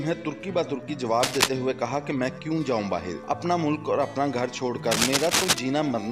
लम्हे तुर्की बा तुर्की जवाब देते हुए कहा की मैं क्यूँ जाऊँ बाहर अपना मुल्क और अपना घर छोड़ कर मेरा तो जीना मरना